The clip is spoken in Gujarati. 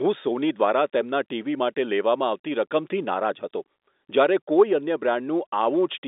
હું સોની દ્વારા તેમના ટીવી માટે લેવામાં આવતી રકમથી નારાજ હતો, જ્યારે કોઈ અન્ય બ્રાન્ડનું આવું જ